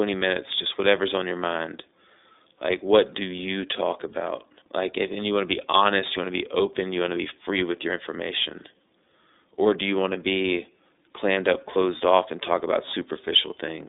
minutes, just whatever's on your mind. Like, what do you talk about? Like, if, and you want to be honest, you want to be open, you want to be free with your information. Or do you want to be clammed up, closed off, and talk about superficial things?